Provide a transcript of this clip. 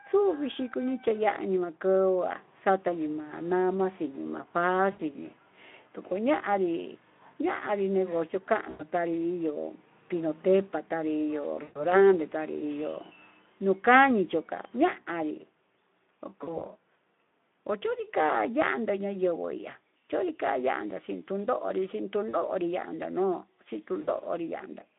xuu vichí kunii, he yanii makonguá xatema ma'a namaxin, ma'a fá xin tukuñadii ñanii negocio kano tañii yo'o kueka taavii yo'ó, llorando tavii yo'ó nukani chokaña'a oko ho chonrí ka'a ya'á yandó ña'a yenguó ya'á choyii ka'a yandá chikonyo'ó ndori chikon ndonrí ya'á andanuu chikondonrí anda'á.